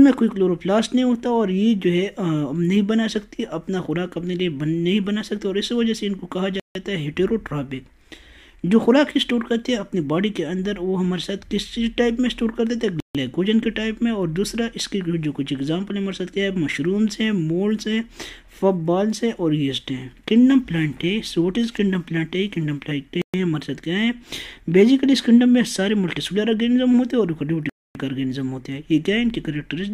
उनमें कोई क्लोरोप्लास्ट नहीं होता और ये जो है आ, नहीं बना सकती अपना खुराक अपने लिए बन नहीं बना सकती और इस वजह से इनको कहा जाता है हेटेरोट्रॉपिक जो खुराक स्टोर करते हैं अपनी बॉडी के अंदर वो हमारे साथ किस चीज़ टाइप में स्टोर कर देते हैं ग्लाइकोजन के टाइप में और दूसरा इसके जो कुछ एग्जाम्पल हमारे साथ क्या है मशरूम्स हैं मोल्स हैं फॉबॉल्स हैं और यस्ट हैं किंगडम प्लांट है सोट इज किंगडम प्लांट है किंगडम प्लांट है हमारे साथ क्या है बेसिकली इस किंगडम में सारे मल्टीसुलर ऑर्गेनिज्म होते हैं और इकोल्यूटिक ऑर्गेनिज्म होते हैं ये क्या है इनकी करेक्टरिस्टिक